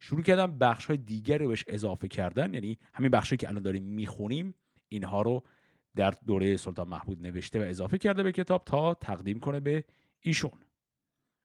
شروع کردم بخش های دیگر رو بهش اضافه کردن یعنی همین بخشی که الان داریم میخونیم اینها رو در دوره سلطان محمود نوشته و اضافه کرده به کتاب تا تقدیم کنه به ایشون